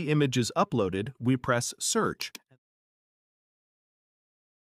image is uploaded, we press Search, and the tool takes a few seconds to analyze